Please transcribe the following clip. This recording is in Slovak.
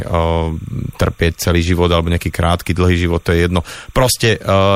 trpieť celý život alebo nejaký krátky, dlhý život, to je jedno. Proste e,